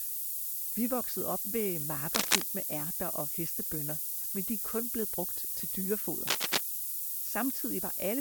Vi voksede op ved marker fyldt med ærter og hestebønder, men de er kun blevet brugt til dyrefoder. Samtidig var alle